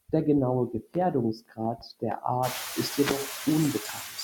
Der genaue Gefährdungsgrad der Art ist jedoch unbekannt.